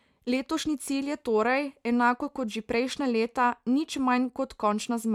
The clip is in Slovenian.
Letošnji cilj je torej, enako kot že prejšnja leta, nič manj kot končna